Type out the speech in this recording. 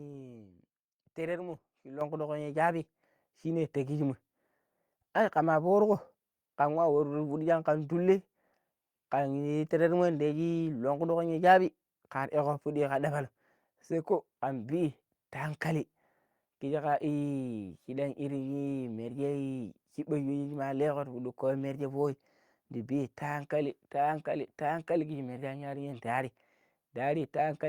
terer mo shi lenkudon ya shabi shine ta kijimmoi ai kama foruko kan nwa wuri fudi ko kam tunle kan terermo shi kunkudo yadda shi lonkudon ya shabi kar iya koro fudi ka dabal sai ko kanbi daankali merje shibba shi pidi kiji merje foi nda be ta hankali ta hankali ta hankali kijji merje ntariyan ndari ndarin ta hankali